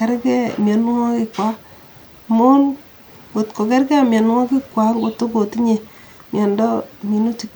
makerkei mionwogikwak amun ngot kokerkei mionwogikwak ngot ko kotinye miondo minutik